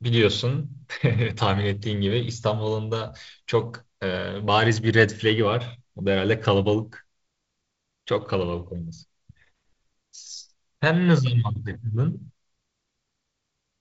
biliyorsun tahmin ettiğin gibi İstanbul'un da çok e, bariz bir red flag'i var. O da herhalde kalabalık. Çok kalabalık olması. Sen ne zaman takıldın?